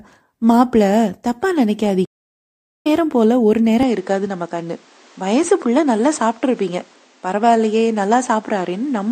மாப்பிள்ள தப்பா நினைக்காதீங்க நேரம் போல ஒரு நேரம் இருக்காது நம்ம கண்ணு வயசு புள்ள நல்லா சாப்பிட்ருப்பீங்க பரவாயில்லையே நல்லா சாப்பிட்றாருன்னு